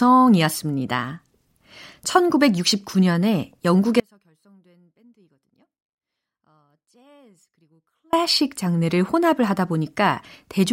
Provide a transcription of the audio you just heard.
Song이었습니다. 1969년에 영국에서 클래식 장르를 혼합을 하다 보니까